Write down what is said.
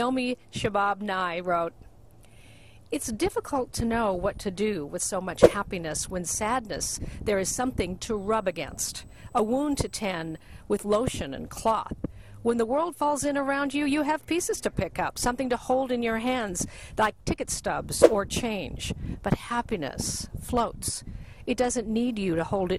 Naomi Shihab Nye wrote, it's difficult to know what to do with so much happiness when sadness there is something to rub against, a wound to tend with lotion and cloth. When the world falls in around you, you have pieces to pick up, something to hold in your hands, like ticket stubs or change. But happiness floats it doesn't need you to hold it